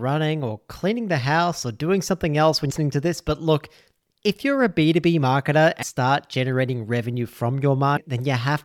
running or cleaning the house or doing something else when listening to this, but look, if you're a B2B marketer start generating revenue from your marketing, then you have